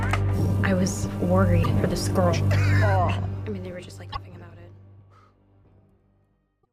Um, I was worried for this girl. Oh. I mean, they were just like laughing about it. deal